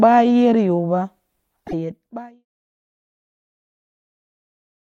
baba yer u bay er y oba a peniya ba-a